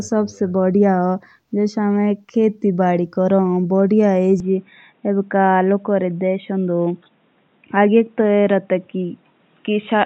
सबसे बढ़िया होन.जस हमें खेतो बड़ी करू तो का होन पोहिले तो किशन